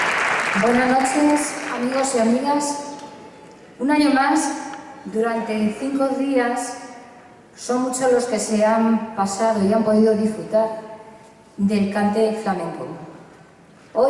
Buenas noches, amigos y amigas. Un año más, durante cinco días, son muchos los que se han pasado y han podido disfrutar del cante flamenco. Hoy